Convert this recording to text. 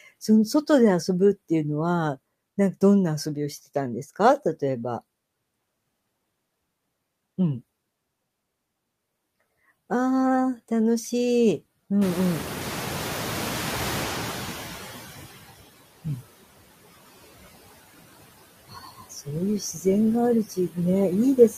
その外で遊ぶっていうのは、なんかどんな遊びをしてたんですか例えば。うん。ああ、楽しい。うんうんうん。ああ、そういう自然がある地域ね、いいです